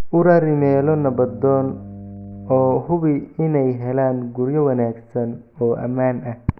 U rari meelo nabdoon oo hubi inay helaan guryo wanaagsan oo ammaan ah.